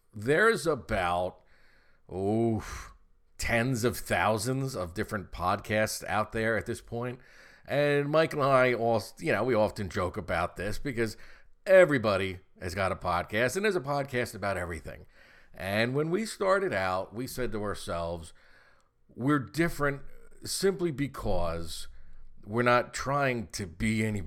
there's about, oh, tens of thousands of different podcasts out there at this point. And Mike and I all, you know, we often joke about this because everybody has got a podcast and there's a podcast about everything. And when we started out, we said to ourselves, we're different simply because we're not trying to be